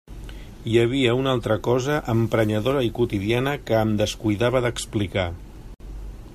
Hi havia una altra cosa emprenyadora i quotidiana que em descuidava d'explicar.